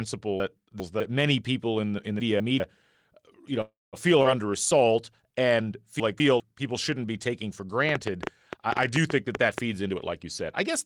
principles that that many people in the in the media you know feel are under assault and feel like people shouldn't be taking for granted. I, I do think that that feeds into it, like you said. I guess